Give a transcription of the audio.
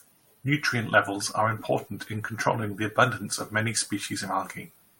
Nutrient levels are important in controlling the abundance of many species of algae.